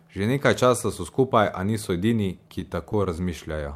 Že nekaj časa so skupaj, a niso edini, ki tako razmišljajo.